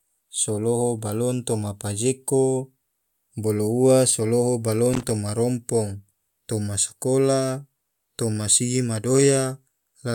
so loho balon toma pajeko bolo ua so loho balon toma rompong, toma sakola, toma sigi madoya, la